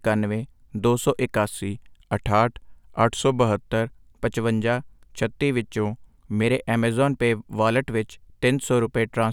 ਇਕਾਨਵੇਂ, ਦੋ ਸੌ ਇਕਾਸੀ, ਅਠਾਹਠ, ਅੱਠ ਸੋ ਬਹੱਤਰ, ਪਚਵੰਜਾ, ਛੱਤੀ ਵਿੱਚੋਂ ਮੇਰੇ ਐੱਮਾਜ਼ੋਨ ਪੇਅ ਵਾਲਟ ਵਿੱਚ ਤਿੰਨ ਸੌ ਰੁਪਏ, ਟ੍ਰਾਂਸਫਰ